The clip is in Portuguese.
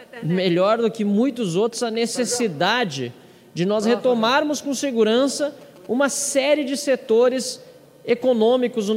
melhor do que muitos outros, a necessidade de nós retomarmos com segurança uma série de setores econômicos do